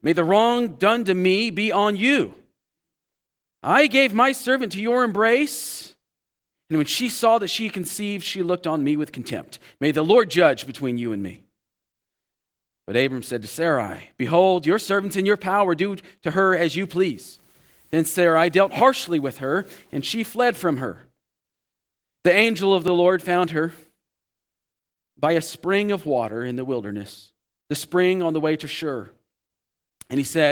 May the wrong done to me be on you. I gave my servant to your embrace and when she saw that she conceived, she looked on me with contempt. May the Lord judge between you and me. But Abram said to Sarai, Behold, your servants in your power do to her as you please. Then Sarai dealt harshly with her, and she fled from her. The angel of the Lord found her by a spring of water in the wilderness, the spring on the way to Shur. And he said,